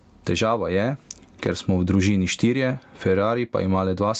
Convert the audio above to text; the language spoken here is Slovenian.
Težava je, ker smo v družini štirje, ferrari pa ima le dva